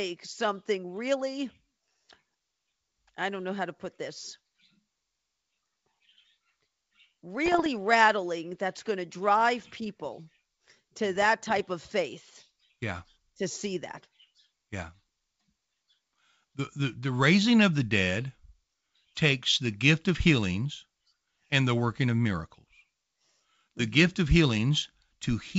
something really I don't know how to put this. Really rattling that's going to drive people to that type of faith. Yeah. To see that. Yeah. The, the, the raising of the dead takes the gift of healings and the working of miracles. The mm-hmm. gift of healings to